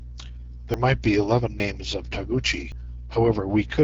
There might be eleven names of Taguchi, however we could